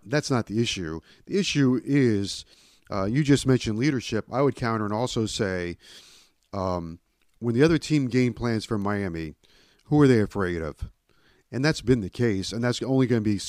that's not the issue. The issue is uh, you just mentioned leadership. I would counter and also say um, when the other team game plans for Miami, who are they afraid of? And that's been the case, and that's only going to be